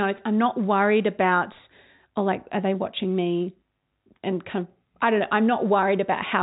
notes. I'm not worried about, oh, like, are they watching me? And kind of, I don't know. I'm not worried about how